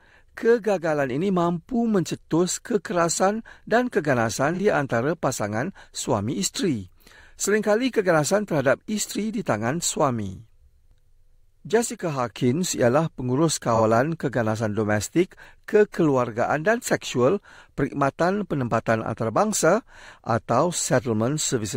kegagalan ini mampu mencetus kekerasan dan keganasan di antara pasangan suami isteri. Seringkali keganasan terhadap isteri di tangan suami. Jessica Hawkins ialah pengurus kawalan keganasan domestik, kekeluargaan dan seksual Perkhidmatan Penempatan Antarabangsa atau Settlement Services